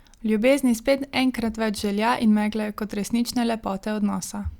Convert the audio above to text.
V ljubezni spet enkrat več želja in megle kot resnične lepote odnosa.